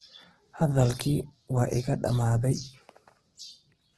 Hadalkii waa iga dhammaaday.